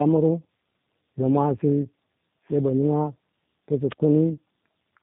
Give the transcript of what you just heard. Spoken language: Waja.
mriu, yo mwasi se ba nyinga psiu kuni,